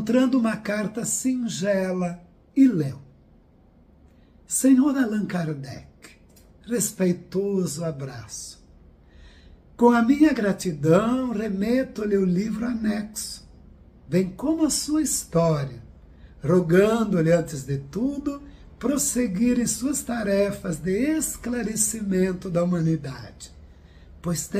encontrando uma carta singela, e leu. Senhor Allan Kardec, respeitoso abraço. Com a minha gratidão, remeto-lhe o livro anexo, bem como a sua história, rogando-lhe, antes de tudo, prosseguir em suas tarefas de esclarecimento da humanidade, pois